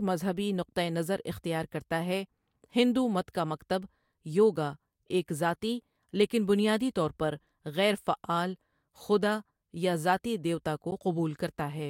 مذہبی نقطہ نظر اختیار کرتا ہے، ہندو مت کا مکتب یوگا ایک 'ذاتی، لیکن بنیادی طور پر غیر فعال، خدا' یا 'ذاتی دیوتا' کو قبول کرتا ہے۔